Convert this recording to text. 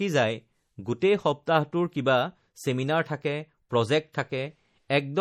যায় গোটেই সপ্তাহটোৰ কিবা চেমিনাৰ থাকে, প্ৰজেক্ট থাকে, একদম